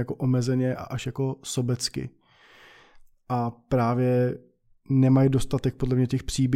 jako omezeně a až jako sobecky. A právě nemají dostatek podle mě těch příběhů